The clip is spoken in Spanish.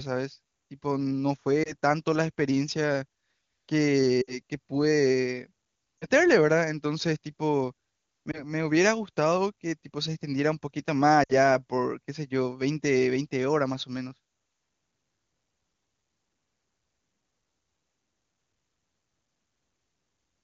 ¿sabes? Tipo, no fue tanto la experiencia que, que pude meterle, ¿verdad? Entonces, tipo, me, me hubiera gustado que, tipo, se extendiera un poquito más allá por, qué sé yo, Veinte veinte horas más o menos.